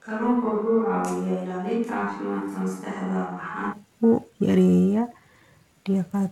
Kalluunku waxa uu caawiyaa ilaalinta caafimaadka maskaxda waxana uu yareeyaa diiqada.